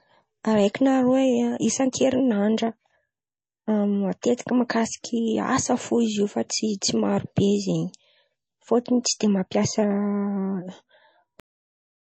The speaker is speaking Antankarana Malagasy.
araiky na aroe isak'herinandra matetiky makasiky asa fo izy io fa tsy maro be zen̈y fôtony tsy de mapiasa